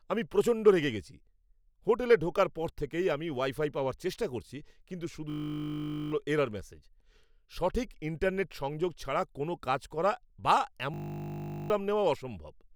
আমি প্রচণ্ড রেগে গেছি! হোটেলে ঢোকার পর থেকেই আমি ওয়াইফাই পাওয়ার চেষ্টা করছি কিন্তু শুধু হল এরর ম্যাসেজ। সঠিক ইন্টারনেট সংযোগ ছাড়া কোনও কাজ করা বা বিশ্রাম নেওয়াও অসম্ভব।